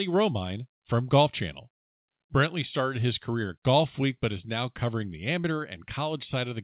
Romine from Golf Channel. Brentley started his career at Golf Week but is now covering the amateur and college side of the